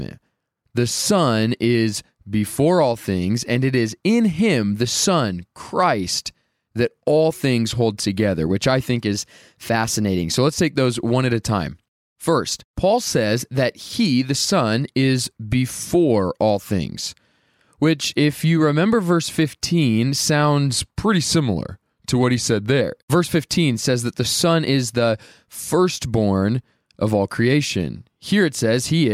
The Son is before all things, and it is in him, the Son, Christ, that all things hold together, which I think is fascinating. So let's take those one at a time. First, Paul says that he, the Son, is before all things, which, if you remember verse 15, sounds pretty similar to what he said there. Verse 15 says that the Son is the firstborn of all creation. Here it says he